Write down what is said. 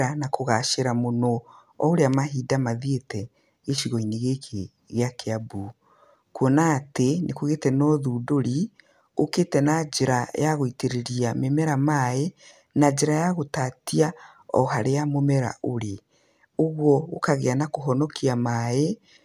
na kũgacĩra mũno o ũrĩa maũndũ mathiĩte gĩcigo-inĩ gĩkĩ gĩa Kĩambu, kwona atĩ, nĩkũgĩte na ũthũndũri, ũkĩte na njĩra ya gũitĩrĩria mĩmera maaĩ, na njĩra ya gũtatia o harĩa mũmera ũrĩ, ũguo ũkagĩa na kũhonokia maaĩ,